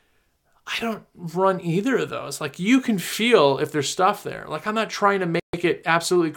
I don't run either of those. Like you can feel if there's stuff there. Like I'm not trying to make it absolutely